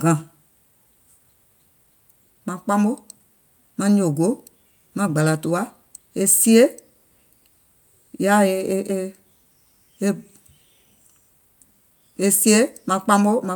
gàŋ, maŋ kpamò, maŋ nyòògoò, maŋ gbàlà tùwa, e sie, yaà e e e, sie, maŋ kpamò maŋ